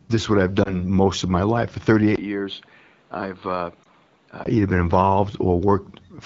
this is what I've done most of my life for 38 years. I've either been involved or worked